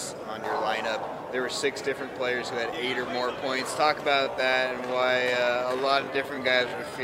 on your lineup. There were six different players who had eight or more points. Talk about that and why uh, a lot of different guys were